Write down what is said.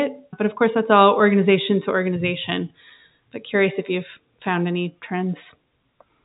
it. But of course, that's all organization to organization. But curious if you've found any trends.